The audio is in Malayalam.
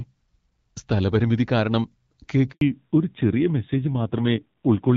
സ്ഥലപരിമിതി കാരണം കേക്കിൽ ഒരു ചെറിയ മെസ്സേജ് മാത്രമേ